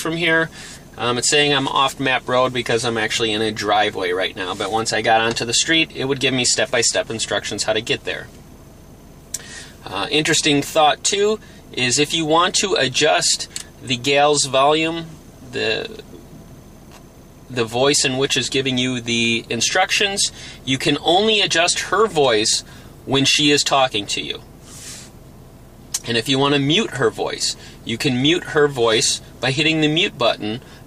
from here. Um, it's saying I'm off map road because I'm actually in a driveway right now, but once I got onto the street, it would give me step-by-step -step instructions how to get there. Uh, interesting thought too is if you want to adjust the gal's volume, the the voice in which is giving you the instructions, you can only adjust her voice when she is talking to you. And if you want to mute her voice, you can mute her voice by hitting the mute button